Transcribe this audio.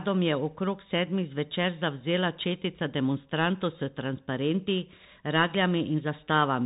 je okrog sedmih zvečer zavzela četica demonstrantov s transparenti, ragljami in zastavami.